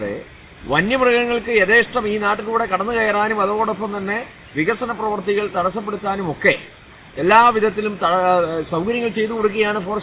വന്യമൃഗങ്ങൾക്ക് യഥേഷ്ടം ഈ നാട്ടിലൂടെ കടന്നു കയറാനും അതോടൊപ്പം തന്നെ വികസന പ്രവർത്തികൾ ഒക്കെ എല്ലാ വിധത്തിലും സൗകര്യങ്ങൾ ചെയ്തു കൊടുക്കുകയാണ് ഫോറസ്റ്റ്